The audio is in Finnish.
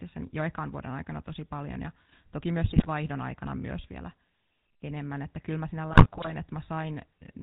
sen jo ekan vuoden aikana tosi paljon ja toki myös sit vaihdon aikana myös vielä – enemmän, että kyllä mä sinällään koen, että mä sain eh,